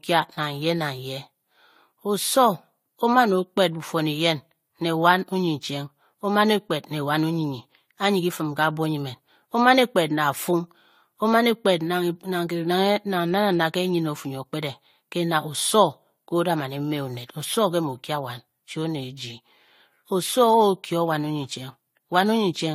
o-kya nang yee, nang yee, osowo o-man o kpet bufwon eyen ne wan onyicheng. o man e kpet ne wan onyinyi anyi ki fim ke abwo nyi men, o-man ekpet ne afung. o man e kped ne Nang na nang na ke kyi-nyin a nyi o fu nyu o-kpedeng ke na oso nke o da man mee oned, Ọsowo nke mu o-kya wan. chi onet ejii oso o- kye o wan onyicheng, wan onyicheng,